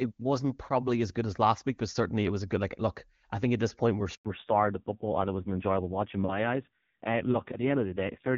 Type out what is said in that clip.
it wasn't probably as good as last week, but certainly it was a good like look. I think at this point we're we're starred at football, and it was an enjoyable watch in my eyes. Uh, look, at the end of the day,